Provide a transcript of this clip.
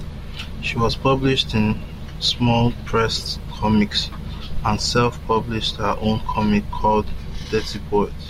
She was published in small-press comics and self-published her own comic called "Dirty Plotte".